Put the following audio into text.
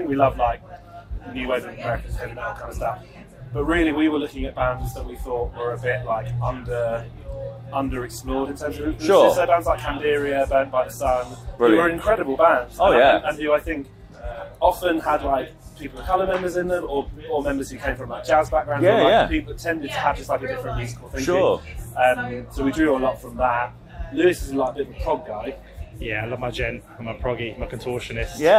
We love like new wave of American heavy metal kind of stuff. But really, we were looking at bands that we thought were a bit like under underexplored in terms of influences. Sure. So bands like Candiria, Burnt by the Sun, Brilliant. who were incredible bands. Oh and, yeah. And who I think uh, often had like people of colour members in them, or, or members who came from like jazz backgrounds. Yeah, or, like, yeah. People tended to have just like a different musical thinking. Sure. Um, so we drew a lot from that. Lewis is like a bit of a prog guy, yeah, I love my djent, I'm a proggy, I'm a contortionist. Yeah,